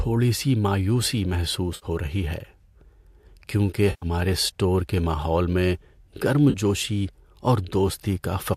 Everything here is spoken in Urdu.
تھوڑی سی مایوسی محسوس ہو رہی ہے کیونکہ ہمارے اسٹور کے ماحول میں گرم جوشی اور دوستی کا